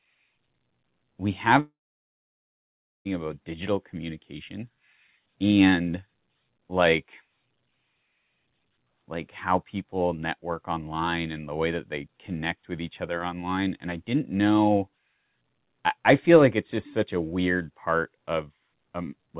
we have about digital communication and like like how people network online and the way that they connect with each other online and i didn't know i, I feel like it's just such a weird part of um